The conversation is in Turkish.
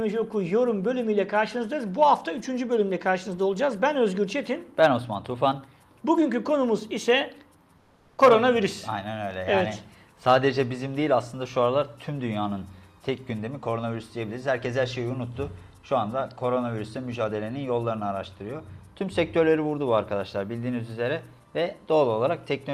Oku yorum bölümüyle karşınızdayız. Bu hafta 3. bölümle karşınızda olacağız. Ben Özgür Çetin. Ben Osman Tufan. Bugünkü konumuz ise koronavirüs. Aynen öyle. Yani evet. sadece bizim değil aslında şu aralar tüm dünyanın tek gündemi koronavirüs diyebiliriz. Herkes her şeyi unuttu. Şu anda koronavirüsle mücadelenin yollarını araştırıyor. Tüm sektörleri vurdu bu arkadaşlar bildiğiniz üzere. Ve doğal olarak teknoloji